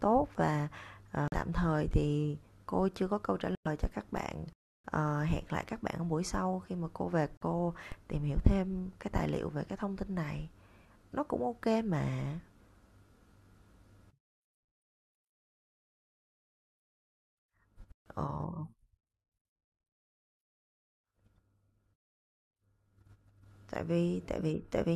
tốt và ờ, tạm thời thì cô chưa có câu trả lời cho các bạn. Ờ, hẹn lại các bạn ở buổi sau khi mà cô về cô tìm hiểu thêm cái tài liệu về cái thông tin này. Nó cũng ok mà. Ờ. Tại vì tại vì tại vì